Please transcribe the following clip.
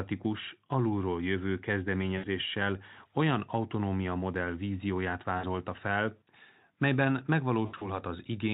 demokratikus, alulról jövő kezdeményezéssel olyan autonómia modell vízióját vázolta fel, melyben megvalósulhat az igény,